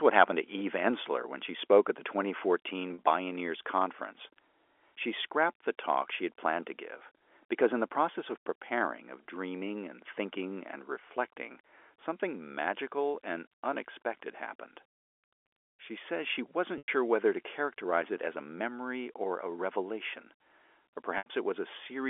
what happened to Eve Ensler when she spoke at the 2014 Bioneers Conference. She scrapped the talk she had planned to give because, in the process of preparing, of dreaming and thinking and reflecting, something magical and unexpected happened. She says she wasn't sure whether to characterize it as a memory or a revelation, or perhaps it was a series